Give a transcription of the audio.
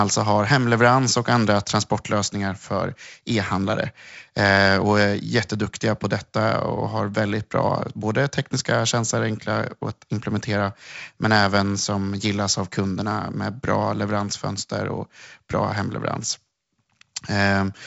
alltså har hemleverans och andra transportlösningar för e-handlare. Eh, och är jätteduktiga på detta och har väldigt bra både tekniska tjänster, enkla att implementera, men även som gillas av kunderna med bra leveransfönster och bra hemleverans.